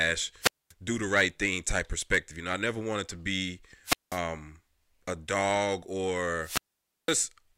do the right thing type perspective. You know, I never wanted to be um, a dog or just